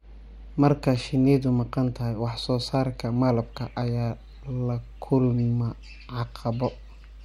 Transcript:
Marka shinnidu maqan tahay, wax-soo-saarka malabka ayaa la kulma caqabado.